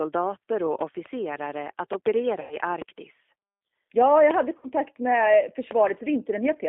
soldater och officerare att operera Arktis. Ja, jag hade kontakt med försvarets vinterenhet,